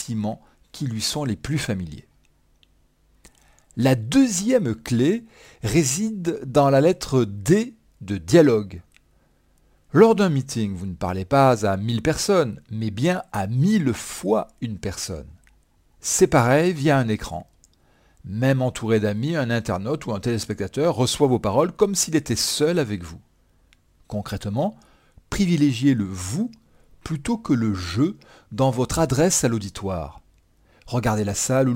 sentiments qui lui sont les plus familiers. La deuxième clé réside dans la lettre D de dialogue. Lors d'un meeting, vous ne parlez pas à 1000 personnes, mais bien à mille fois une personne. C'est pareil via un écran. Même entouré d'amis, un internaute ou un téléspectateur reçoit vos paroles comme s'il était seul avec vous. Concrètement, privilégiez le vous plutôt que le je dans votre adresse à l'auditoire. Regardez la salle ou